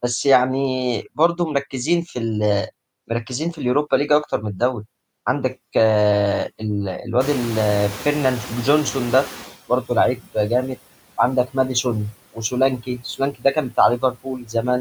بس يعني برضو مركزين في ال مركزين في اليوروبا ليج اكتر من الدوري عندك آه، ال- الواد ال- آه، فيرناند جونسون ده برضو لعيب جامد عندك ماديسون وسولانكي سولانكي ده كان بتاع ليفربول زمان